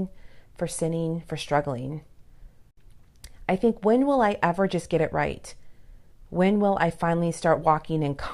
for sinning, for struggling. I think, when will I ever just get it right? When will I finally start walking in